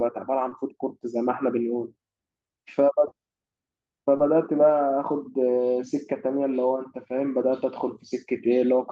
بقت عبارة عن فود كورت زي ما احنا بنقول فبدأت بقى اخد آه، سكة تانية اللي هو انت فاهم بدأت ادخل في سكة ايه اللي هو